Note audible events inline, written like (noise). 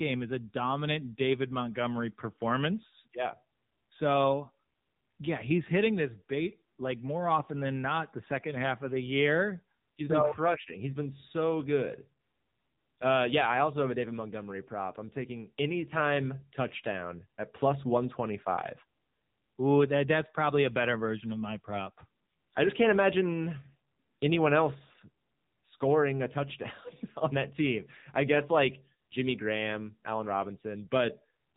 game is a dominant David Montgomery performance. Yeah. So, yeah, he's hitting this bait like more often than not the second half of the year. He's so, been crushing. He's been so good. Uh, yeah, I also have a David Montgomery prop. I'm taking anytime touchdown at plus 125. Ooh, that, that's probably a better version of my prop. I just can't imagine anyone else scoring a touchdown (laughs) on that team. I guess like Jimmy Graham, Allen Robinson. But